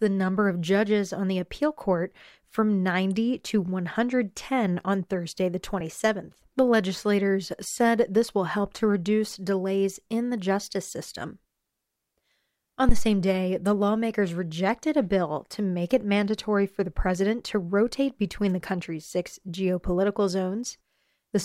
the number of judges on the appeal court from 90 to 110 on Thursday, the 27th. The legislators said this will help to reduce delays in the justice system. On the same day, the lawmakers rejected a bill to make it mandatory for the president to rotate between the country's six geopolitical zones. The